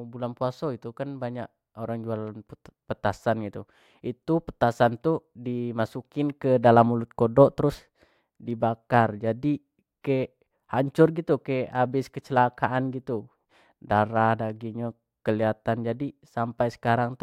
bulan puaso itu kan banyak orang jual petasan gitu, itu petasan itu di masukin ke dalam mulut kodok terus di bakar jadi kek hancur gitu kek habis kecelakaan gitu darah daging nyo kelihatan jadi sampai sekarang